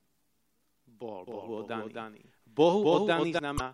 Bol Bohu oddaný. Bohu oddaný znamená